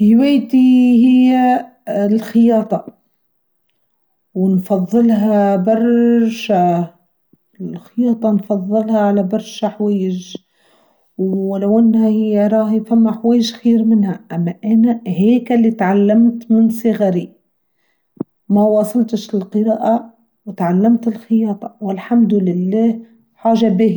هواتي هي الخياطة، ونفضلها برررشا، الخياطة نفضلها على برشا حويج، ولونها هي راهي فما حويج خير منها، أما أنا هيك اللي تعلمت من صغري، ما واصلتش للقراءة وتعلمت الخياطة، والحمد لله حاجة به